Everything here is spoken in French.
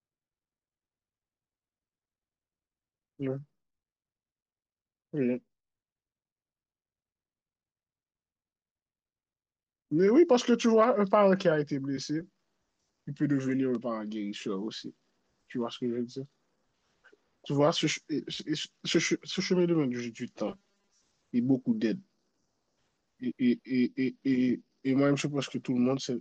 Oui. Oui. Mais oui, parce que tu vois, un parent qui a été blessé, il peut devenir un parent guérisseur aussi. Tu vois ce que je veux dire? Tu vois, ce, ch- ce, ce, ch- ce chemin de du, du temps et beaucoup d'aide. Et, et, et, et, et, et moi-même, je pense que tout le monde, c'est-